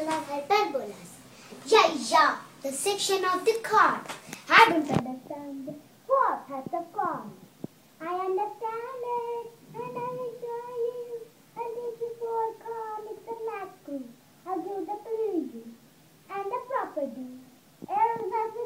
learn hyperbolas. Yeah, yeah. The section of the card.